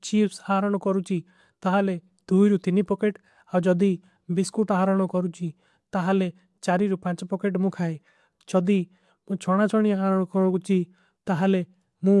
ଚୀପ୍ସ। ଖାରଣ କରୂଚୀ ତହାଲେ ପୋକେଟ ଜଦୀ ବୀସକୂଟ ଖାରଣ କରୂଚୀ ତହାଲେ। ପୋକେଟ ମୁ ଖାଏ ଜଦୀ ମୁ ଚୌନା ଚୌନୀ ଖାରଣ କରୂଚୀ ତହାଲେ ମୁ